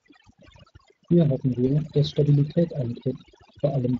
Hier hoffen wir, dass Stabilität eintritt – vor allem